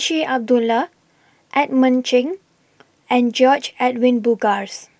Abdullah Edmund Cheng and George Edwin Bogaars